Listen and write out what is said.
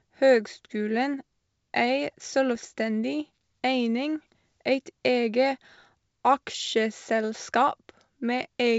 høgskulen ei sjølvstendig eining, eit eige aksjeselskap med